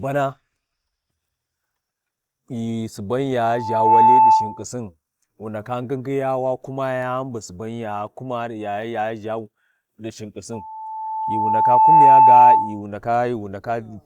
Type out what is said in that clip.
subana, ghi suban ya ʒha wali ɗi shinkhisin, wu ndaka nyinguiwa wa kuma yani bu subanya kuma ya- ya ʒhaɗi shinkhisin, ghi wu ndaka kumiya ga ghi wu ndaka, ghi wu ndaka